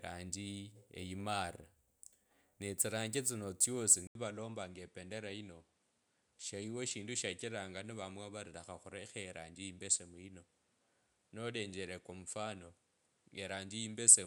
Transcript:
ne etsiranji tsino tsiosi mwavalombanga ependera yino sheiwo shindu shajiranga nivamuwa vari khukhurekho eranji imbesemu yino nolengele kwa mfano eranji imbesemu